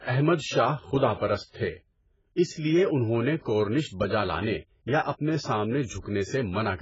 احمد شاہ خدا پرست تھے اس لٸے انہوں نے کورنش بجا لانے یا اپنے سامنے جھکنے سے منع